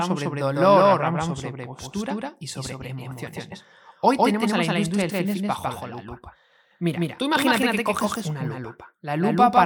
hablamos sobre dolor, hablamos sobre postura y sobre emociones. Hoy tenemos a la industria del fines bajo la lupa. Mira, tú imagínate que coges una lupa. ¿La lupa